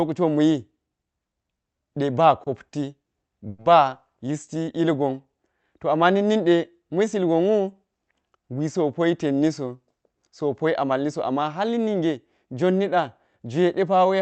lokociwo ma̱yiɗe ba̱ kopti, ba̱ yisti ilgon to amma nikninɗa̱ ma̱yis ilgomuu gwisiwo poyitenniso so poyi aa̱lniso, amma har ninninge jon nida̱ juwai ɗepa wai